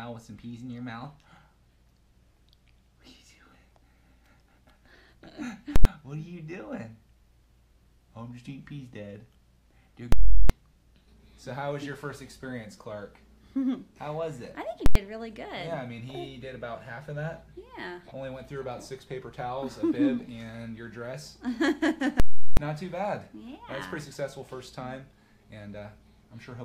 with some peas in your mouth? What are you doing? what are you doing? Oh, I'm just eating peas, Dad. They're So how was your first experience, Clark? How was it? I think he did really good. Yeah, I mean, he did about half of that. Yeah. Only went through about six paper towels, a bib, and your dress. Not too bad. Yeah. That's pretty successful first time, and uh, I'm sure he'll